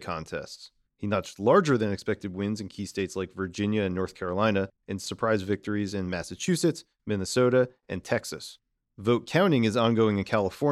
contests. He notched larger than expected wins in key states like Virginia and North Carolina, and surprise victories in Massachusetts, Minnesota, and Texas. Vote counting is ongoing in California,